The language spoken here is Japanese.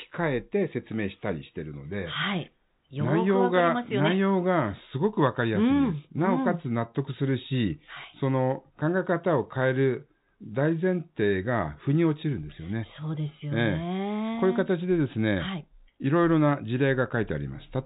き換えて説明したりしてるので、はい。内容が、内容がすごくわかりやすいです。うん、なおかつ納得するし、うん、その考え方を変える大前提が腑に落ちるんですよね。そうですよね。こういう形でですね、はい、いろいろな事例が書いてあります。